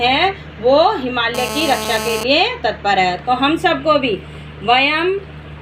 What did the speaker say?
है वो हिमालय की रक्षा के लिए तत्पर है तो हम सबको भी वयम